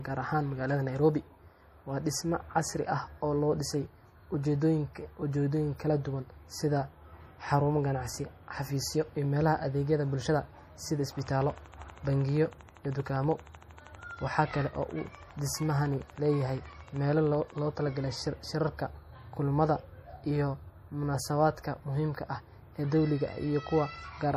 gaar ahaan magaalada Nairobi. Waa dhisme casri ah oo loo dhisay ujeedooyin kala duwan sida xarumo ganacsi, xafiisyo, iyo meelaha adeegyada bulshada sida isbitaalo, bangiyo iyo dukaamo. Waxa kale oo uu dhismahani leeyahay meelo loogu talagalay shirarka, kulamada, iyo munaasabadaha muhiimka ah ee dawliga ah iyo kuwa